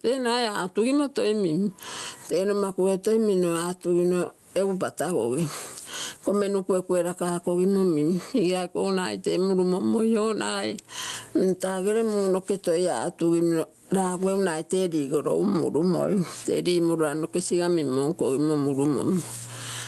te naga atugimo toi minte-nomakuge toi minno atugino egu patagogiu iko menu kuekue lakokomo min igilaikogo egu te murumommoii ogo nagai tegere muu noke toi atugino lagu nagai te ligoro um murumoim te limorona noke siga minmo nkogimo mulu-mommo.